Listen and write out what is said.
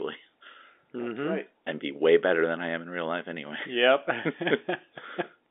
Mm-hmm. That's mm-hmm. right. And be way better than I am in real life anyway. Yep.